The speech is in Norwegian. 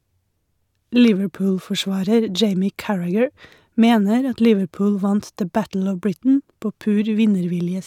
Liverpool-forsvarer Jamie Carragher mener at Liverpool vant «The Battle of Britain» på pur vinnervilje